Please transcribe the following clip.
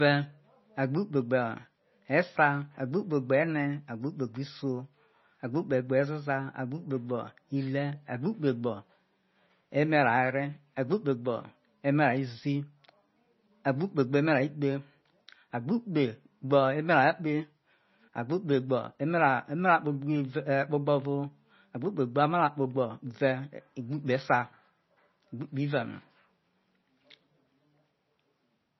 egbukpe-gbo esa, egbukpe gbo ene, egbu kpe gbo iso, egbu kpe gbo eze za, egbukpe gbo ile egbu kpe gbo emera ere egbukpe gbo emera izi, egbukpe gbo emera ikpe, egbu kpe gbo emera ikpe, egbu kpe gbo emera kpe gbive e o kpe gbi ovo, egbu kpe gbo amara kpe gbive egbu kpe esa egbu kpe ive na.